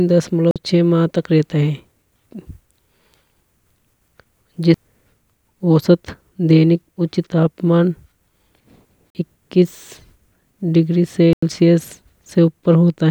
दशमलव छः माह तक रहता है। औसत दैनिक उच्च तापमान इक्कीस डिग्री सेल्सियस से ऊपर होता